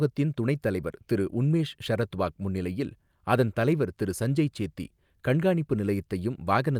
துறைமுகத்தின் துணைத் தலைவர் திரு உன்மேஷ் ஷரத் வாக் முன்னிலையில் அதன் தலைவர் திரு சஞ்சய் சேத்தி கண்காணிப்பு நிலையத்தையும்,